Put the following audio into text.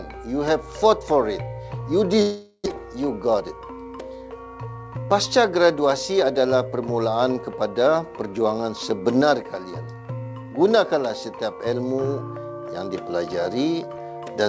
You have fought for it. You deserve You got it. Pasca graduasi adalah permulaan kepada perjuangan sebenar kalian. Gunakanlah setiap ilmu yang dipelajari dan